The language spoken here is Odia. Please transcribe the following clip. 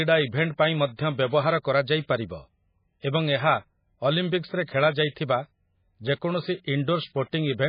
ଇଭେଣ୍ଟ ପାଇଁ ମଧ୍ୟ ବ୍ୟବହାର କରାଯାଇପାରିବ ଏବଂ ଏହା ଅଲିମ୍ପିକ୍ସରେ ଖେଳାଯାଇଥିବା ଯେକୌଣସି ଇନଡୋର୍ ସ୍ପୋର୍ଟିଂ